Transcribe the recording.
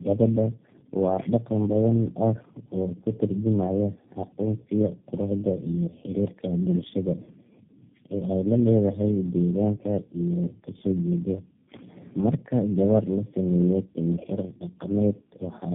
gabadha waa dhaqan hodan ah oo ka turjumaya aqoonsiga, quruxda iyo xiriirka bulshada ee ay la leedahay deegaanka ay kasoo jeedo. Marka gabar la sameeyo timo xir daqameed, waxaa